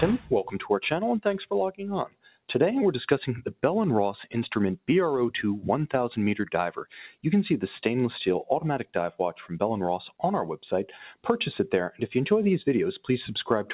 Tim, welcome to our channel and thanks for logging on. Today we're discussing the Bell & Ross Instrument BR02 1000 meter diver. You can see the stainless steel automatic dive watch from Bell & Ross on our website, purchase it there, and if you enjoy these videos, please subscribe